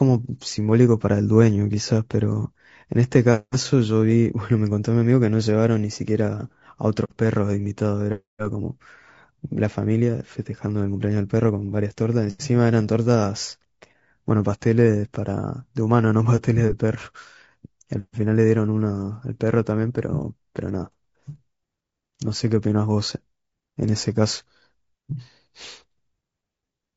como simbólico para el dueño quizás, pero en este caso yo vi, bueno, me contó mi amigo que no llevaron ni siquiera a otros perros de invitados, era como la familia festejando el cumpleaños del perro con varias tortas, encima eran tortas, bueno, pasteles para de humano, no pasteles de perro. Y al final le dieron una al perro también, pero pero nada, no sé qué opinás vos en ese caso.